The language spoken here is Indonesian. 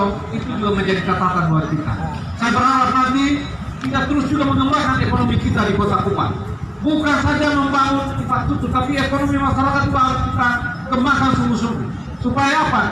itu juga menjadi catatan buat kita. Saya berharap nanti kita terus juga mengembangkan ekonomi kita di Kota Kupang. Bukan saja membangun tempat tutup, tapi ekonomi masyarakat juga harus kita kembangkan sungguh-sungguh. Supaya apa?